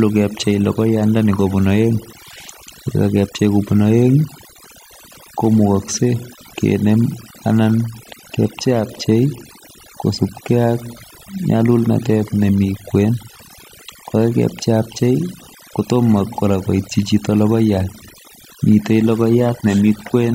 kepchei logoyoyaandani koab aeng, ye kakepchei kobuun aeng ii ko mukaksei kinem anan kepchei ab chei kosupkei aak nyalulnatet nemii kweeny kora ko kakecheiabchei kotomah koityi chitoo kotomah logoyaat miten logoyaat nemii kween